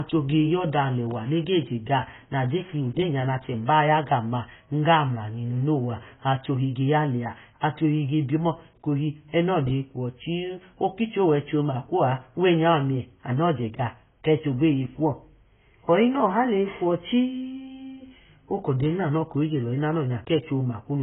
acholi ge yọ ọda əewa nege je ga, naje kii odeyi nobanya nache, nobanya ya gamma, nga mulanyi non a, achochi ge ya lẹa, acholi ge bi mọ ekohi ẹnọ leyi kwọ chi, okichẹ owẹchi ọma kuwọa, uwe nya anọ je ga kẹchi ogweye kuwọ, ọyine ọha leyi kuwọ chi-i-i odọdi nanọ ije lọyi nanọ nya kẹchi ọma kunu